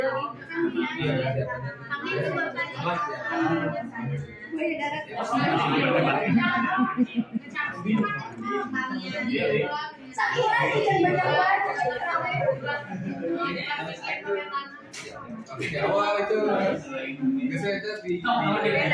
Sakit hati dan banyak banyak di awal itu biasanya itu di